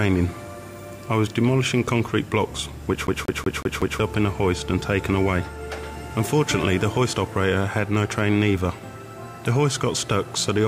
training. I was demolishing concrete blocks, which up in a hoist and taken away. Unfortunately, the hoist operator had no training either. The hoist got stuck, so the